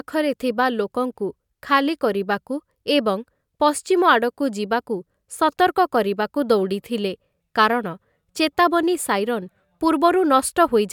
ଥିବା ଲୋକଙ୍କୁ ଖାଲି କରିବାକୁ ଏବଂ ପଶ୍ଚିମଆଡ଼କୁ ଯିବାକୁ ସତର୍କ କରିବାକୁ ଦୌଡ଼ିଥିଲେ, କାରଣ ଚେତାବନୀ ସାଇରନ୍ ପୂର୍ବରୁ ନଷ୍ଟ